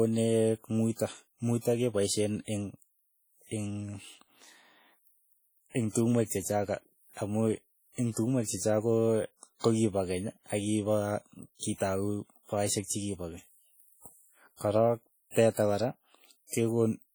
kokoneech muito, muito kepaisheen eng' eng' eng' tumwek che chook amu eng tumwek chechook ko- kokipo keny ak kipa kitau poishek che kipa keny, korok teta kora kekon